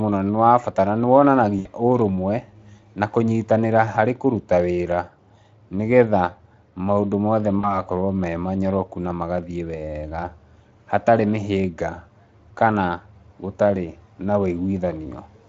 mũno na nĩwabata na nĩ wonanagia ũrũmwe na kũnyitanĩra harĩ kũruta wĩra, nĩgetha mũndũ mothe magakorow me manyoroku na magathiĩ wega hatarĩ mĩhĩanga kana hatarĩ na wĩiguithanio.